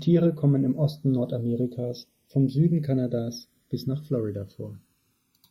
Tiere kommen im Osten Nordamerikas vom Süden Kanadas bis nach Florida vor.